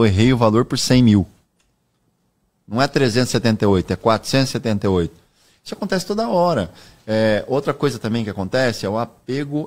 errei o valor por 100 mil. Não é 378, é 478. Isso acontece toda hora. É, outra coisa também que acontece é o apego